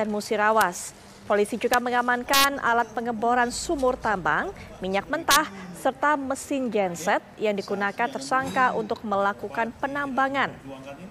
Musirawas. Polisi juga mengamankan alat pengeboran sumur tambang, minyak mentah, serta mesin genset yang digunakan tersangka untuk melakukan penambangan.